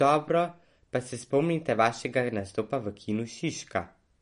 dobro pa se spomnite vašega nastopa v Kinu Šiška?